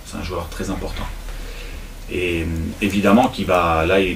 C'est un joueur très important. Et évidemment, qui va, là, il